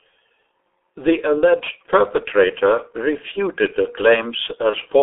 The alleged perpetrator refuted the claims as